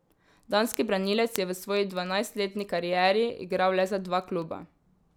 Danski branilec je v svoji dvanajstletni karieri igral le za dva kluba.